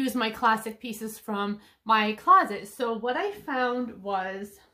my classic pieces from my closet. So what I found was,